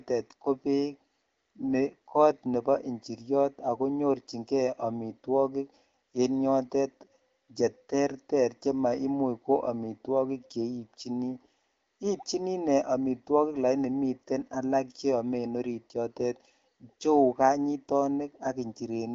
yotet ko beek ne koot nebo njiriot ak ko nyorchinge amitwokik en yotet cheterter chemaimuch ko amitwokik cheibjini, ibjinii inee amitwokik lakini miten alak cheome en oriit yotet cheuu kanyitonik ak njirenik